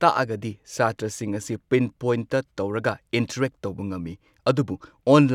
ꯇꯥꯛꯑꯒꯗꯤ ꯁꯥꯇ꯭ꯔꯁꯤꯡ ꯑꯁꯤ ꯄꯤꯟꯄꯣꯏꯟꯠ ꯇꯧꯔꯒ ꯏꯟꯇꯔꯦꯛ ꯇꯧꯕ ꯉꯝꯃꯤ꯫ ꯑꯗꯨꯒ ꯑꯣꯟꯂꯥꯏꯟ